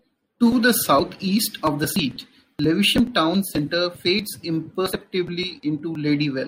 To the South East of the seat, Lewisham town centre fades imperceptibly into Ladywell.